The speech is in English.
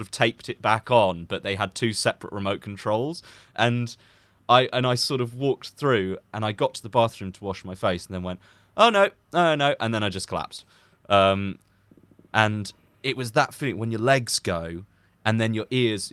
of taped it back on. But they had two separate remote controls, and I and I sort of walked through, and I got to the bathroom to wash my face, and then went, oh no, oh no, and then I just collapsed. Um, and it was that feeling when your legs go and then your ears